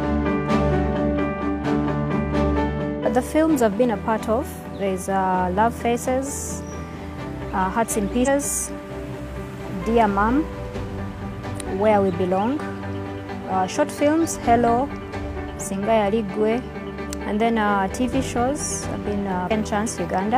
it. the films I've been a part of, there's uh, Love Faces, uh, Hearts in Pieces, Dear Mom, Where We Belong, uh, short films, Hello, Singaya Ligwe, and then uh, TV shows, I've been uh, Second Chance Uganda,